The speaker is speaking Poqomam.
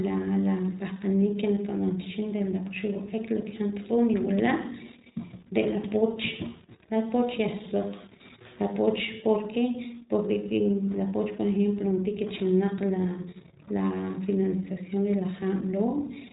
La pahqanik ke nab'anam cha wehchin reh la k'uxb'al wa'ak la ke han tz'oo' niwula' re' la pooch la pooch yah suq la pooch ¿por qué? Porke la pooch por ejemplo ro'na tii ke chalanaq la la sinalizacion reh la haab' loo'